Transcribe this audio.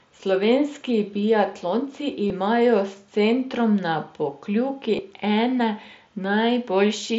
Slovenski biatlonci imajo s centrom na Pokljuki ene najboljših